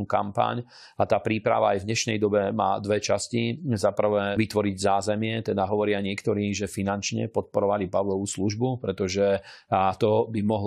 kampaň. A tá príprava aj v dnešnej dobe má dve časti. Za prvé vytvoriť zázemie, teda hovoria niektorí, že finančne podporovali Pavlovú službu, pretože to by